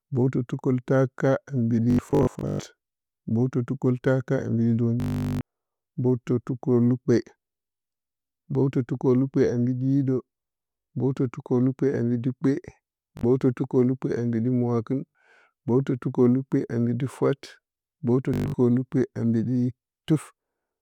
bəw tə tukolukpe bəw tə tukolukpe a mbiɗi hiɗə, bəw tə tukolukpe bəw tə tukolukpe a mbiɗi kpe, bəw tə tukolukpe bəw tə tukolukpe a mbiɗi mwakɨn, bəw tə tukolukpe bəw tə tukolukpe a mbiɗi fwat, bəw tə tukolukpe bəw tə tukolukpe a mbiɗi tɨf,